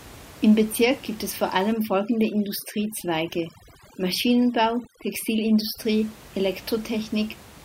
Im Bezirk gibt es vor allem folgende Industriezweige: Maschinenbau, Textilindustrie, Elektrotechnik,